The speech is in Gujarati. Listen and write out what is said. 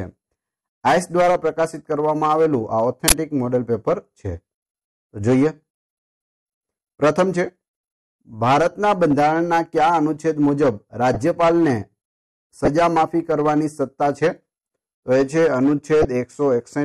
આઈસ દ્વારા પ્રકાશિત કરવામાં આવેલું આ ઓથેન્ટિક મોડલ પેપર છે તો જોઈએ પ્રથમ છે ભારતના બંધારણના કયા અનુચ્છેદ મુજબ રાજ્યપાલને સજા માફી કરવાની સત્તા છે તો એ છે અનુચ્છેદ એકસો એકસઠ